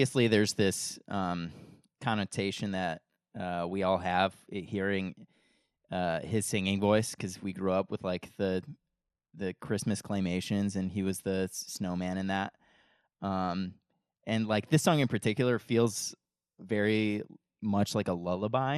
obviously there's this um, connotation that uh, we all have eh, hearing uh, his singing voice because we grew up with like the the Christmas claymations and he was the snowman in that. Um, and like this song in particular feels very much like a lullaby